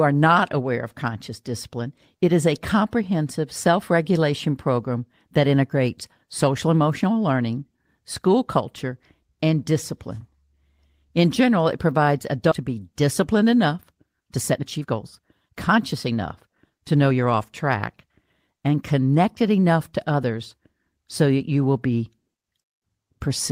are not aware of conscious discipline, it is a comprehensive self regulation program that integrates social emotional learning, school culture, and discipline. In general, it provides adults to be disciplined enough to set and achieve goals, conscious enough to know you're off track, and connected enough to others so that you will be